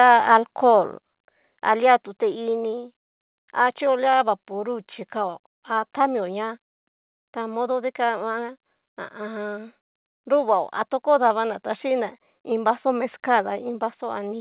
alcohol alia tute ini, ha chio lia vapuru chikao, a tamioña ta modo dikan nguan ha a an. nruvao a toko dabana ta xhína iin vaso mezcal a iin vaso anis.